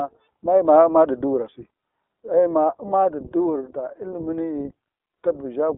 mei mai ma Umma ɗi durasi, ai ma Ummaɗi duri ta ilimuni? Tabu ʒha